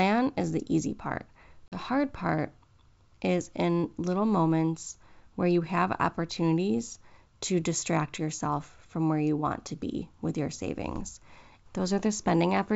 plan is the easy part hard part is in little moments where you have opportunities to distract yourself from where you want to be with your savings. Those are the spending